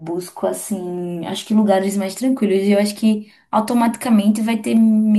busco, assim, acho que lugares mais tranquilos. E eu acho que automaticamente vai ter menos